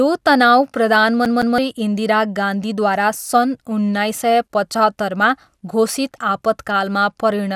तनाउ प्रधानमन्त्री इन्दिरा गान्धीद्वारा सन् उन्नाइस सय पचहत्तरमा घोषित आपतकालमा परिणत